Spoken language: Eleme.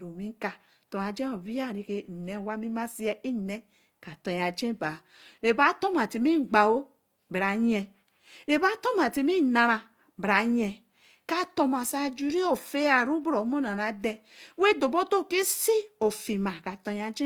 owi-nka tor-ue aji awee re na wah nmima sie nne bre torūe aji-baa reba tuma tel ngba-oo bra nyie reba ka dorma so ajuri bara ufeeyii bara omuna aden we dobu tetekesi ofima ka toba